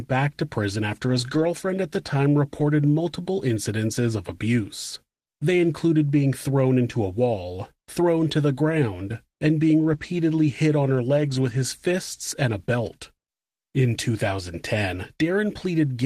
back to prison after his girlfriend at the time reported multiple incidences of abuse. They included being thrown into a wall, thrown to the ground, and being repeatedly hit on her legs with his fists and a belt. In 2010, Daron pleaded